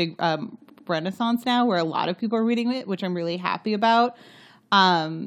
big um, renaissance now where a lot of people are reading it which i'm really happy about um,